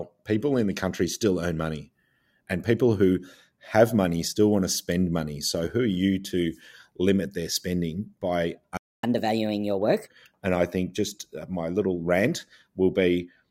people in the country still earn money, and people who have money still want to spend money. So, who are you to limit their spending by undervaluing your work? And I think just uh, my little rant will be